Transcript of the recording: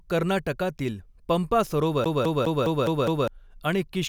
कर्नाटकातील पंपा सरोवर आणि